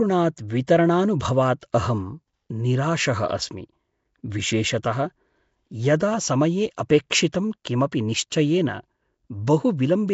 वितरणानुभवात् अहं निराशः अस्मि, विशेषतः यदा समये अपेक्षितं किमपि निश्चयेन बहुविलम्बेन